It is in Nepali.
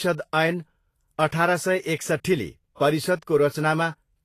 ऐन अठार सय एकसट्ठीले परिषदको रचनामा